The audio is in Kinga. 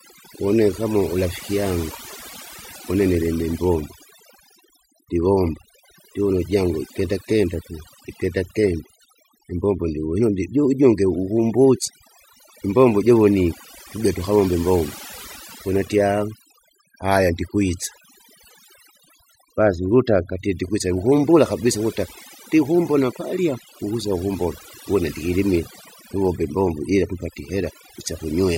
Une kama urafiki yangu, une nilinimbombo, ndivomba ndiune ujangu ikendakenda tu, ikendakenda imbombo ndi- wunu ndiju- jungi ukumbusi. Imbombo jivonike tube tukavombe imbombo, wune atie haya ndikwisa, basi ulutaka atie ndikwisa vikumbula kabisa ukuta ndikumbona palya, ukwisa ukumbona uwona ndikilimia, tuvombe imbombo jira tupate ihera isyakunywera,